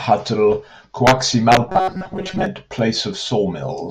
Nahuatl "Cuauhximalpan" which meant place of sawmills.